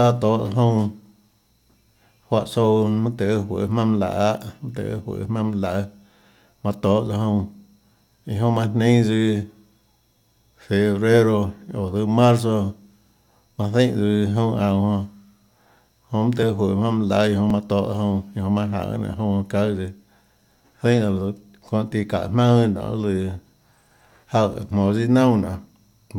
tohå junã juáhã tsouã mønâ tøhê juøê jmaønâ mønã laøê lahâ mønâ tøhê juøê jmaønâ mønã laøê jonã tohå junã iã jonã manã nínâ tsøã zøhå febrero óå zøhå marzo manã zeínhã tsøã junã aunå jonã jonã mønâ tøhê juøê jmaønâ mønã laøê iã jonã manã tohå junã iã jonã manã jaønê nénå junã jonã çaùâ tsøã zeínhã tsøã çóhã tíã çaùhå jmaønâ tsøã nionã lùã jaøè jmonå tsøã iâ naunà